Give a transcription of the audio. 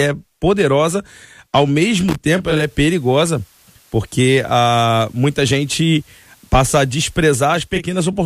é poderosa, ao mesmo tempo ela é perigosa, porque a ah, muita gente passa a desprezar as pequenas